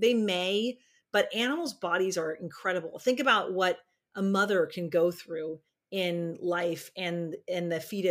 they may, but animals' bodies are incredible. Think about what a mother can go through in life and and the fetus